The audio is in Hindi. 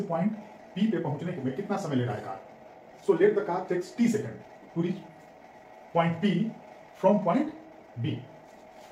पॉइंट पी पे पहुंचने में कितना समय ले रहा है car so let the car takes T second to reach point P from point B